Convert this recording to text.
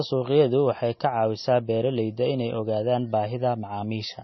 suuqyadu waxay ka caawisaa beeralayda inay ogaadaan baahida macaamiisha.